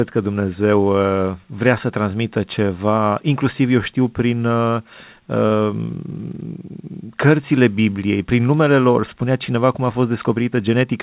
că Dumnezeu uh, vrea să transmită ceva, inclusiv eu știu prin uh, um, cărțile Bibliei, prin numele lor, spunea cineva cum a fost descoperită genetica,